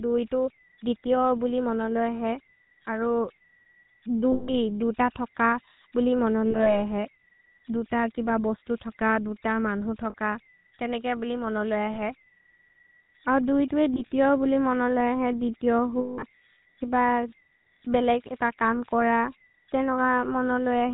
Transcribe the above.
दुइतु दितिओ बुलि मोनोलोएजे, अरु दुइ, दुत थोक बुलि मोनोलोएजे, दुत किब बोस्तु थोक, दुत मन्हु थोक, तेनेके बुलि मोनोलोएजे। अरु दुइतु ए दितिओ बुलि मोनोलोएजे, दितिओ हुअ, किब बेले एत कम् कोर, तेनोग मोनोलोएजे